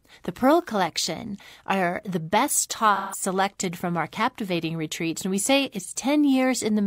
The Pearl Collection are the best talks selected from our captivating retreats. And we say it's 10 years in the